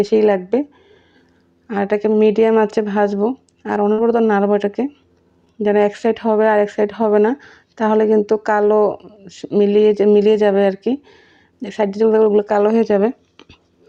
বেশিই লাগবে আর এটাকে মিডিয়াম আছে ভাজবো আর অনবরত নাড়বো এটাকে যেন এক সাইড হবে আর এক সাইড হবে না তাহলে কিন্তু কালো মিলিয়ে মিলিয়ে যাবে আর কি সাইড যেগুলো ওগুলো কালো হয়ে যাবে